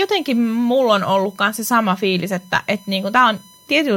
jotenkin mulla on ollut myös se sama fiilis, että et niin tämä on tietyllä